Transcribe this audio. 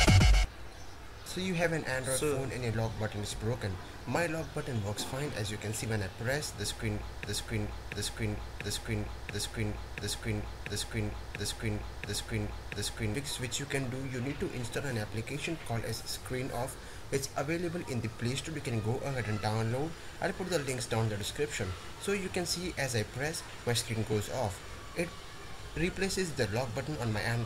have an Android so, phone and your lock button is broken, my lock button works fine as you can see when I press the screen fix which you can do. You need to install an application called as screen off. It's available in the Play Store. You can go ahead and download. I'll put the links down in the description. So you can see as I press my screen goes off. It replaces the lock button on my Android